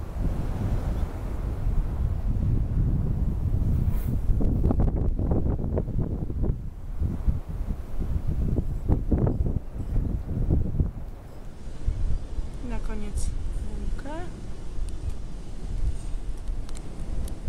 na koniec